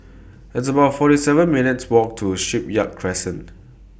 It's about forty seven minutes' Walk to Shipyard Crescent